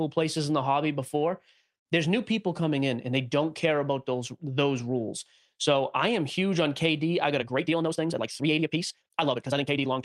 places in the hobby before. There's new people coming in and they don't care about those those rules. So I am huge on KD. I got a great deal on those things at like 380 a piece. I love it because I think KD long